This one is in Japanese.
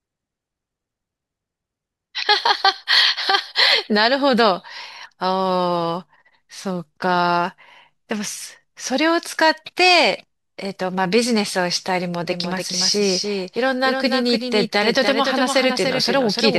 なるほど。ああ、そうか。でもそそれを使って、えっと、まあ、ビジネスをしたりもできますし、いろんな国に行って誰とでも話せるっていうのは、それは大きいで